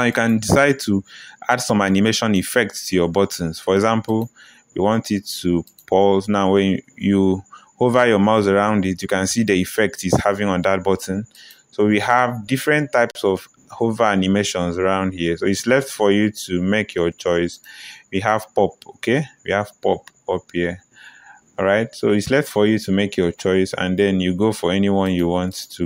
you can decide to add some animation effects to your buttons for example you want it to pause now when you hover your mouse around it, you can see the effect it's having on that button. So we have different types of hover animations around here. So it's left for you to make your choice. We have pop, okay? We have pop up here. All right, so it's left for you to make your choice and then you go for anyone you want to